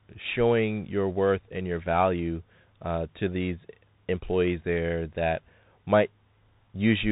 showing your worth and your value uh, to these employees there that might use